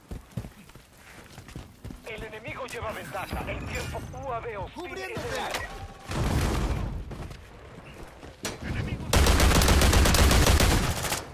El enemigo lleva ventaja. El tiempo UAV hostil Cubriéndote.